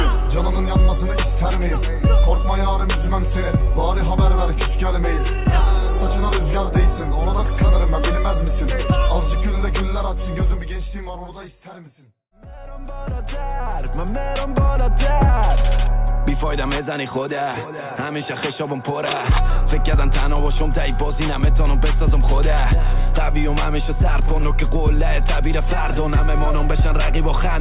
Canının yanmasını ister miyim? Korkma yarım üzmem seni Bari haber ver küs gelmeyin Saçına rüzgar değsin Ona da kıskanırım ben bilmez misin? Azıcık gülle güller atsın Gözüm bir gençliğim var onu da ister misin? من برم بالاتر بیفایده میزنی خوده همیشه خشابم پره فکر کردن تنها باشم تا ای بازی نمیتانم بسازم خوده همیشه سر که قله تبیر فردان همه مانم بشن رقیب و خندان